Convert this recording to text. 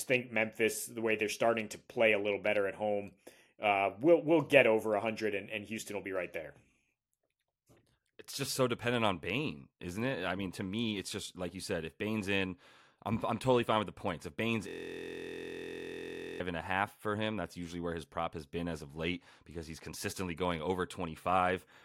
think Memphis, the way they're starting to play a little better at home, uh, we'll we'll get over 100, and Houston will be right there it's just so dependent on Bane, isn't it? I mean, to me, it's just like you said, if Bane's in, I'm, I'm totally fine with the points. If Bane's and a half for him. That's usually where his prop has been as of late because he's consistently going over 25.